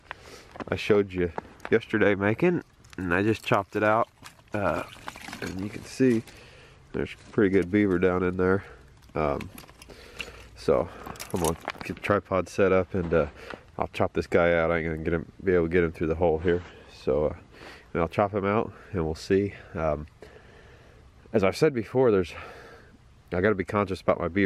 I showed you yesterday making, and I just chopped it out. Uh, and you can see there's pretty good beaver down in there. Um, so I'm gonna get the tripod set up and uh, I'll chop this guy out. I ain't gonna get him, be able to get him through the hole here. So uh, and I'll chop him out and we'll see. Um, as I've said before, there's I gotta be conscious about my